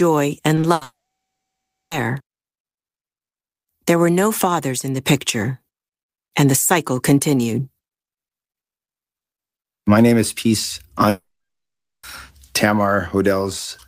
joy, and love, there. There were no fathers in the picture, and the cycle continued. My name is Peace on Tamar Hodel's